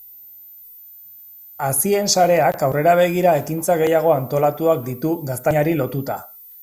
Hazien sareak aurrera begira ekintza gehiago antolatuak ditu gaztainari lotuta.